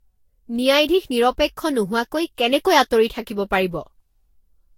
ন্যায়াধীশ নিৰপেক্ষ নোহোৱাকৈ কেনেকৈ আঁতৰি থাকিব পাৰিব?